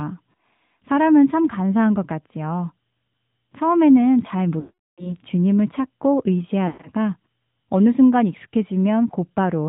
사람은 참 간사한 것 같지요. 처음에는 잘 주님을 찾고 의지하다가 어느 순간 익숙해지면 곧바로